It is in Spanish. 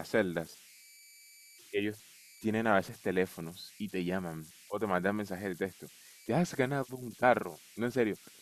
las celdas, ellos tienen a veces teléfonos y te llaman o te mandan mensajes de texto. Te has ganado un carro, no en serio,